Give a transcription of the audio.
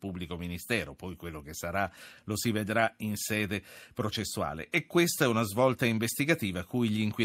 pubblico ministero, poi quello che sarà lo si vedrà in sede processuale. E questa è una svolta investigativa a cui gli